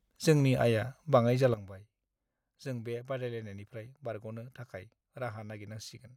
जोंनि आयआ बाङाइ जालांबाय। जों बे बादायनायनिफ्राय बारग'नो थाखाय राहा नायगिरनांसिगोन।